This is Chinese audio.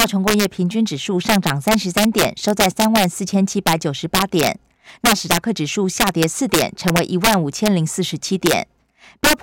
琼工业平均指数上涨三十三点，收在三万四千七百九十八点；纳斯达克指数下跌四点，成为一万五千零四十七点；标普